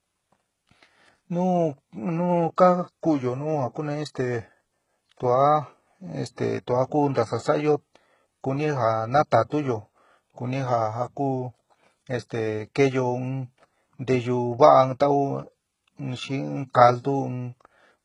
Nu nu kakuúyo nu a kuni este tua este tua ku este ntasa saáyo kuni ja natatuyó kunija ja ku este keéyo in nteyu va'a in tau xi in caldu in